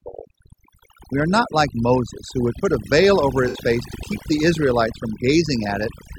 bold. We are not like Moses, who would put a veil over his face to keep the Israelites from gazing at it